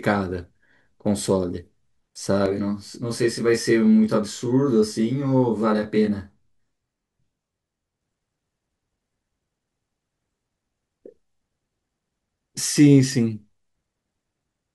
cada console, sabe? Não, não sei se vai ser muito absurdo, assim, ou vale a pena. Sim, sim.